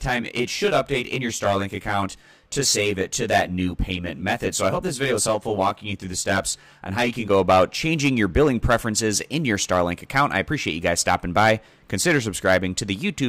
time, it should update in your Starlink account to save it to that new payment method. So I hope this video is helpful walking you through the steps on how you can go about changing your billing preferences in your Starlink account. I appreciate you guys stopping by. Consider subscribing to the YouTube